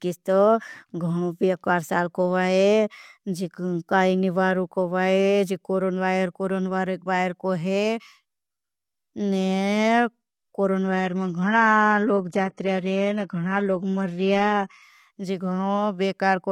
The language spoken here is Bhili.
वायर आवलो, पोलो आंधी तुफन जुवन जुवन, पुर नाना नाना मानसा मानसा मर रहे, पुर नाना नाना मानसा मानसा मानसा मानसा मानसा मानसा मानसा मानसा मानसा मानसा मानसा मानसा मानसा मानसा मानसा